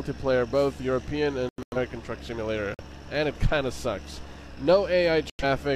multiplayer, both European and American Truck Simulator, and it kinda sucks. No AI traffic,